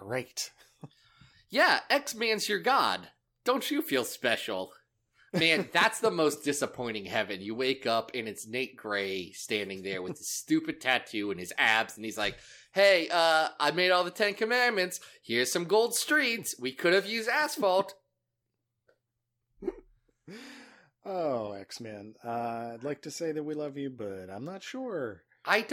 great. yeah, X Man's your god. Don't you feel special? Man, that's the most disappointing heaven. You wake up and it's Nate Gray standing there with his stupid tattoo and his abs, and he's like, Hey, uh, I made all the Ten Commandments. Here's some gold streets. We could have used asphalt. Oh, X Men. Uh, I'd like to say that we love you, but I'm not sure. I